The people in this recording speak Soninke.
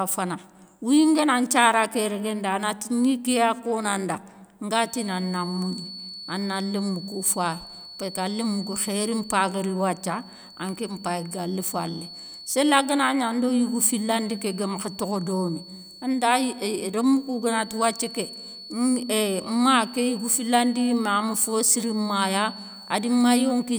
fana. Wouyi nganan thiara ké réguénde a na ti gni ké ya kone anda, nga tine an nan mougni, an nan lémou kou faye peskan lémou kou khéri mpa ga ri wathia anké mpaye galé falé. Séle a ga gni ando yigou filandi ké gué ga makhe tokho domé rémou kou ga na ti wathie ké ma ké yigou filandi yimé a ma fo siri ma ya. A di ma yonki